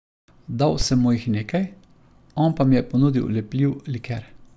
Dal sem mu jih nekaj, on pa mi je ponudil lepljiv liker.